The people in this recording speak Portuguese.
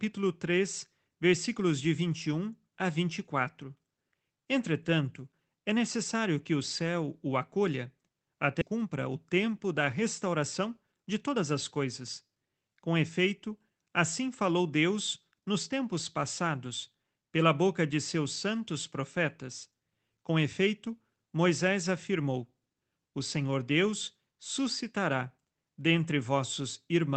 capítulo 3, versículos de 21 a 24. Entretanto, é necessário que o céu o acolha, até cumpra o tempo da restauração de todas as coisas. Com efeito, assim falou Deus nos tempos passados, pela boca de seus santos profetas. Com efeito, Moisés afirmou: O Senhor Deus suscitará dentre vossos